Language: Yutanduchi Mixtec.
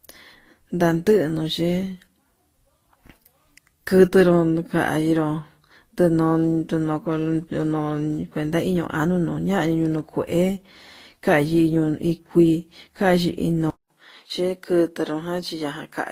ndantii nuye'e kutunru kainró tenon ko'o tenon kuenta iño año no'o ña'a eñunu kue, kayinio iin kui kayi ino'o chekunru jan chiya'a